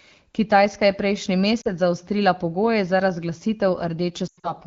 Kitajska je prejšnji mesec zaostrila pogoje za razglasitev rdeče stopnje.